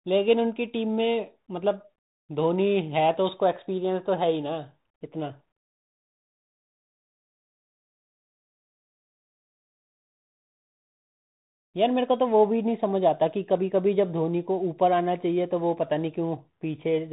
लेकिन उनकी टीम में मतलब धोनी है तो उसको एक्सपीरियंस तो है ही ना इतना यार मेरे को तो वो भी नहीं समझ आता कि कभी कभी जब धोनी को ऊपर आना चाहिए तो वो पता नहीं क्यों पीछे